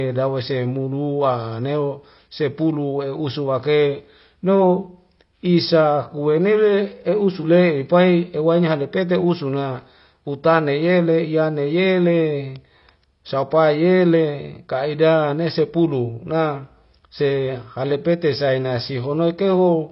dawese mulua neu sepulu we usu wake nou hisa kuwei neli e'usu le'i pai ewainya hade pei te usuna utane yele yane yele saupai yele kaida nesepulu na se halapete sai na sihonoi keuho